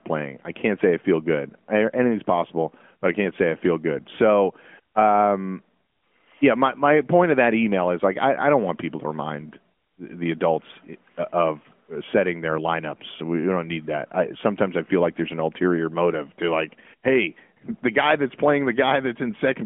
playing. I can't say I feel good. Anything's possible, but I can't say I feel good. So, um, yeah, my, my point of that email is like, I, I don't want people to remind the adults of setting their lineups. We don't need that. I, sometimes I feel like there's an ulterior motive to like, hey, the guy that's playing the guy that's in second